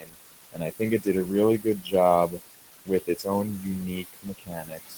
and I think it did a really good job with its own unique mechanics